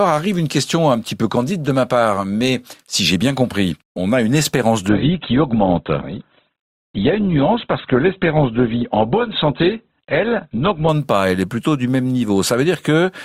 arrive une question un petit peu candide de ma part, mais si j'ai bien compris, on a une espérance de vie qui augmente. Il y a une nuance parce que l'espérance de vie en bonne santé, elle, n'augmente pas. Elle est plutôt du même niveau. Ça veut dire que